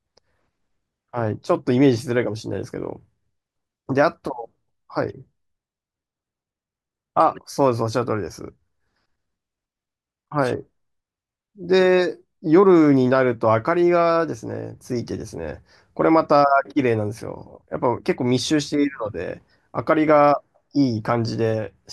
はい。ちょっとイメージしづらいかもしれないですけど。で、あと、はい。あ、そうです。おっしゃる通りです。はい。で、夜になると明かりがですね、ついてですね、これまた綺麗なんですよ。やっぱ結構密集しているので、明かりがいい感じで